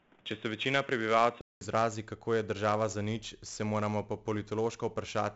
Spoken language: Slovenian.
Če se večina prebivalcev izrazi kako je država zanič, se moramo po politološko vprašati